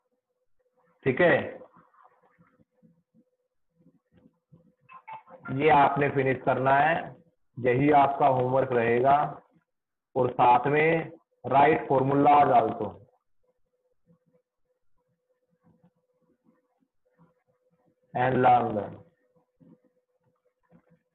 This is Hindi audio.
ठीक है ये आपने फिनिश करना है यही आपका होमवर्क रहेगा और साथ में write formula also and learn them